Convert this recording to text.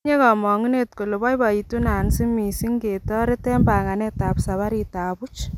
Otinye komong'unet kole boiboitu Nancy mising' ngetoret en banganet ab safarit ab buch.